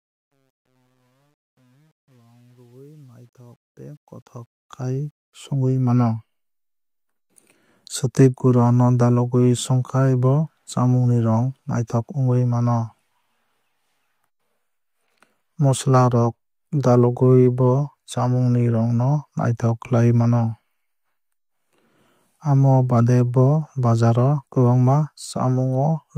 Chini chamung o chwng rong ruwui naithok tei kothok khai songwui mano. Swtwui gura no dalogwio songkhai bo chamung ni rong naithok wngwui mano. Mosola rok dalogkhai bo chamung ni rong no naithok khlai mano. Amo baade bo bazar o kwbangma chamung o